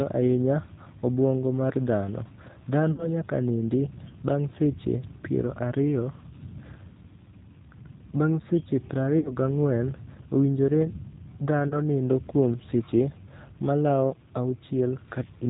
ahinya obwongo mar dhano. Dhano nyaka nindi bang' seche piero ariyo gi ang'wen, owinjore dhano nindo kuom seche malawo auchiel